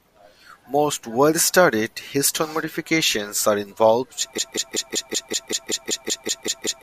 Most well-studied histone modifications are involved